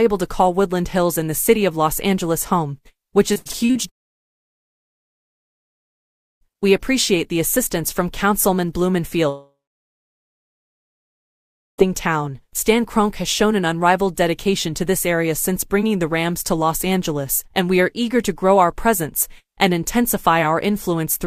able to call Woodland Hills in the city of Los Angeles home, which is a huge we appreciate the assistance from Councilman Blumenfield amazing town. Stan Kroenke has shown an unrivaled dedication to this area since bringing the Rams to Los Angeles, and we are eager to grow our presence and intensify our influence